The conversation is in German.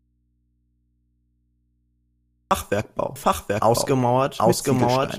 Fachwerkbau, ausgemauert mit Ziegelsteinen.